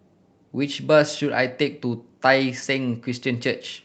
which bus should I take to Tai Seng Christian Church